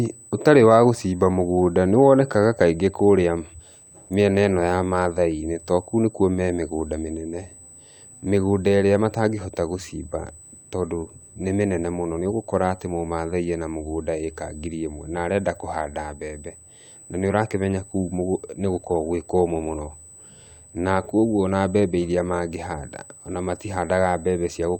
ũtarĩ wa gũcimba mũgũnda nĩ wonekaga kaingĩ kũrĩa mĩena ĩno ya mathai-inĩ tondũ kũu nĩ kuo me mĩgũnda mĩnene, mĩgũnda ĩrĩa matangĩhota gũcimba tondũ nĩ mĩnene mũno, nĩ ũgũkora atĩ mũmathai ena mũgũnda ĩĩka ngiri ĩmwe na arenda kũhanda mbembe, na nĩ ũrakĩmenya kũu nĩ gũkoragwo gwĩ kũũmũ mũno, na koguo ona mbembe iria mangĩhanda, ona matihandaga mbembe cia